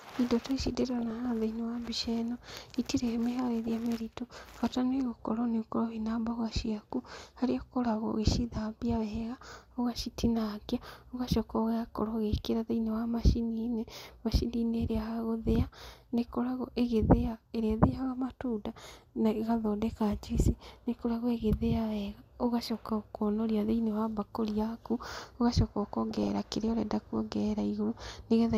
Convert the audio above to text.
Indo ta ici ndĩrona haha thĩinĩ wa mbica ĩno, itirĩ mĩharĩrie mĩritũ, bata no gũkorwo nĩ ũkorwo wĩna mboga ciaku, harĩa ũkoragwo ũgĩcithambia wega, ũgacitinangia, ũgacoka ũgakorwo ũgĩikĩra thĩinĩ wa macini-inĩ, macini-inĩ ĩrĩa ya gũthĩa, nĩ ĩkoragwo ĩgĩthĩa, ĩrĩa ĩthĩaga matunda, na ĩgathondeka njuici, nĩ ĩkoragwo ĩgĩthĩa wega ũgacoka ũkonoria thĩinĩ wa mbakũri yaku, ũgacoka ũkongerera kĩrĩa ũrenda kuongerera igũrũ, nĩgetha